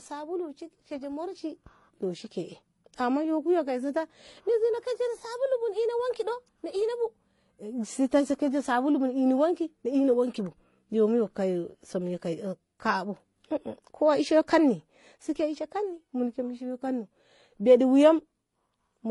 sabulunshi shije mur shi ɗoshi ke en yoku yo kaiso ta mizino kajetu sabulun bi na ina wanki ɗo na ina bu sita shi gojeto sabulu inni wnki na inni wanki bu yomu yo kaiye kaiye su kabu ohh koye ishe kanni sike ishe kani ninau ke ishe kanau beɗ wuyam mu